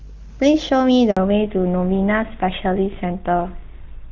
please show me the way to Novena Specialist Centre